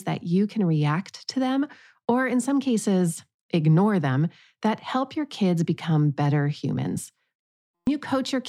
that you can react to them or, in some cases, ignore them that help your kids become better humans. you coach your